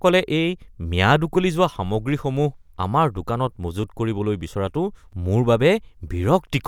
এই ম্যাদ উকলি যোৱা সামগ্ৰীসমূহ আমাৰ দোকানত মজুত কৰিবলৈ বিচৰাটো মোৰ বাবে বিৰক্তিকৰ।